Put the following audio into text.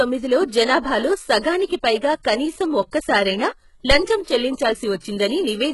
తొమ్మిదిలో జనాభాలో సగానికి పైగా కనీసం ఒక్కసారైనా లంచం చెల్లించాల్సి వచ్చిందని నివేదిక